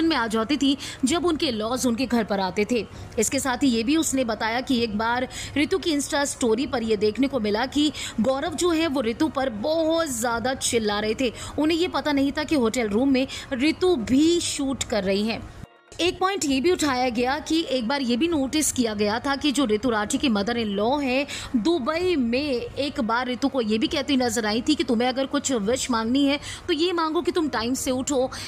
में आ जाती थी जब उनके लॉज उनके घर पर आते थे इसके साथ ही ये भी उसने बताया कि एक बार ऋतु की इंस्टा स्टोरी पर यह देखने को मिला कि गौरव जो है वो ऋतु पर बहुत ज़्यादा चिल्ला रहे थे उन्हें ये पता नहीं था कि होटल रूम में ऋतु भी शूट कर रही हैं एक पॉइंट ये भी उठाया गया कि एक बार ये भी नोटिस किया गया था कि जो रितु राठी की मदर इन लॉ है दुबई में एक बार ऋतु को ये भी कहती नजर आई थी कि तुम्हें अगर कुछ विश मांगनी है तो ये मांगो कि तुम टाइम से उठो